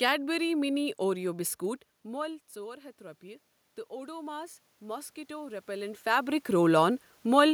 Cadbury mini Oreo biscuit مۄل ژور ہتھ رۄپیہِ تہٕ Odomos mosquito repellent fabric roll on مۄل